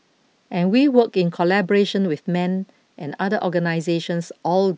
and we work in collaboration with men and other organisations all